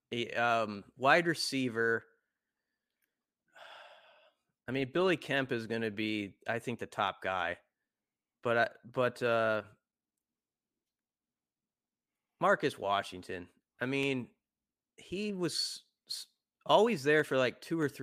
A, um, wide receiver. I mean, Billy Kemp is going to be, I think, the top guy but I, but uh, Marcus Washington. I mean, he was always there for like two or three